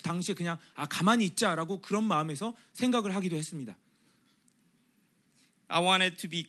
당시에 그냥 아 가만히 있자라고 그런 마음에서 생각을 하기도 했습니다. I wanted to be